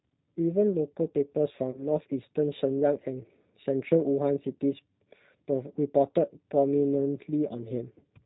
even local papers from northeastern Shenyang and central Wuhan cities reported prominently on him